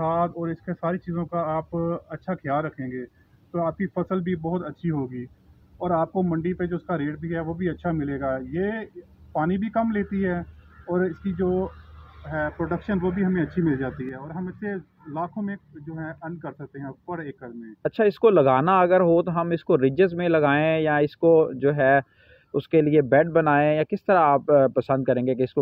खाद और इसके सारी चीज़ों का आप अच्छा ख्याल रखेंगे तो आपकी फसल भी बहुत अच्छी होगी और आपको मंडी पे जो उसका रेट भी है वो भी अच्छा मिलेगा ये पानी भी कम लेती है और इसकी जो है प्रोडक्शन वो भी हमें अच्छी मिल जाती है और हम इससे लाखों में जो है अन कर सकते हैं पर एकड़ में अच्छा इसको लगाना अगर हो तो हम इसको रिजेस में लगाएं या इसको जो है उसके लिए बेड बनाएं या किस तरह आप पसंद करेंगे कि इसको